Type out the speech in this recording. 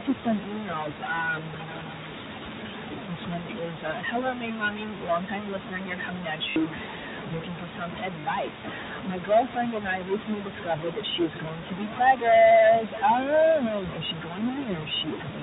into some emails. Um, this one is uh, hello, main mommy, longtime listener here, coming at you, looking for some advice. My girlfriend and I recently discovered that she is going to be preggers. Oh, is she going to be or is she? I think